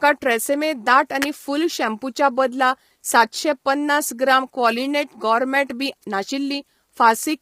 TRESemmé दाट आनी full shampoo च्या बदला सातशे पन्नास ग्राम क्वॉलिनट गॉरमेट बीं नाशिल्लीं फार्सी